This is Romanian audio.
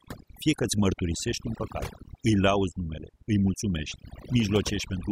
fie că îți mărturisești un păcat, îi lauzi numele, îi mulțumești, mijlocești pentru